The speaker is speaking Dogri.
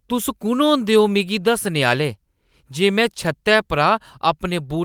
तुस कु'न होंदे ओ मिगी दस्सने आह्‌ले जे में छत्तै परा अपने